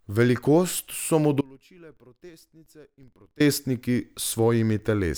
Velikost so mu protestniki s svojimi telesi.